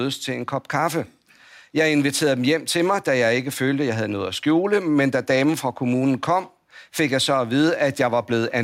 mødes til en kop kaffe. Jeg inviterede dem hjem til mig, da jeg ikke følte, at jeg havde noget at skjule, men da damen fra kommunen kom, fik jeg så at vide, at jeg var blevet